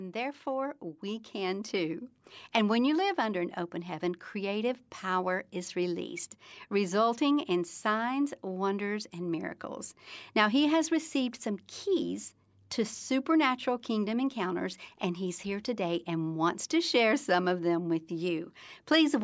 and therefore we can too. And when you live under an open heaven, creative power is released, resulting in signs, wonders, and miracles. Now, he has received some keys to supernatural kingdom encounters, and he's here today and wants to share some of them with you. Please